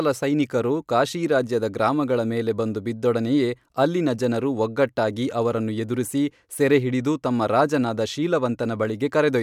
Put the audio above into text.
ಸೈನಿಕರು ಕಾಶೀರಾಜ್ಯದ ಗ್ರಾಮಗಳ ಮೇಲೆ ಬಂದು ಬಿದ್ದೊಡನೆಯೇ ಅಲ್ಲಿನ ಜನರು ಒಗ್ಗಟ್ಟಾಗಿ ಅವರನ್ನು ಎದುರಿಸಿ ಸೆರೆಹಿಡಿದು ತಮ್ಮ ರಾಜನಾದ ಶೀಲವಂತನ ಬಳಿಗೆ